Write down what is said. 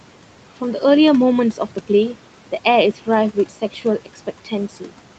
from the earliest moments of the play the air is rife with sexual expectancy